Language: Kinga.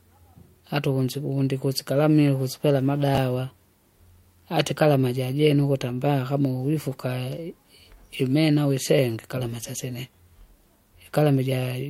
atukunsiku ndikusikamilo ukusipera madawa, atikala majajene ukuta mbaa kama ulifukai i- imena uwisenga kala masasine. Ikalamu ija-